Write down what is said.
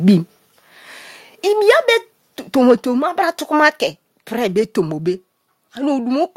oribim, ibiya be̠ tomi ma bra tuku ma ke priē be̠ tombo be̠ ame̠ odumo